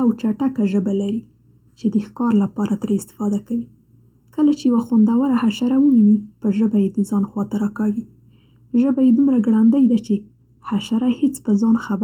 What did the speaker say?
او چټکه ژبه لري، چې د ښکار لپاره ترې استفاده کوي. کله چې یوه خوندوره حشره وویني، په ژبه یې د ځان خواته را کاږي. ژبه یې دومره ګړندۍ ده چې حشره هیڅ په ځان خبر